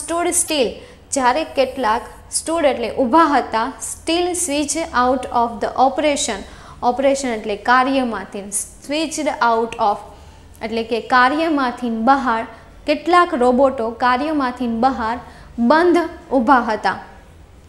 stood steel જ્યારે કેટલાક stood એટલે ઊભા હતા still switch out of the operation operation એટલે કાર્યમાંથી સ્વિચડ આઉટ ઓફ એટલે કે કાર્યમાંથી બહાર કેટલાક રોબોટો કાર્યમાંથી બહાર બંધ ઊભા હતા